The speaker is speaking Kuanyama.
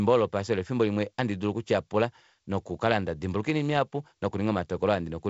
olo lopaasa olo efimbo limwe handi dulu okutyapula nokukala ndadimbuluka oinima ihapu nokuninga omatokolo oo ndina